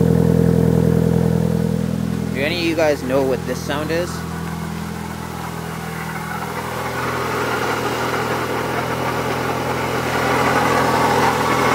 any of you guys know what this sound is?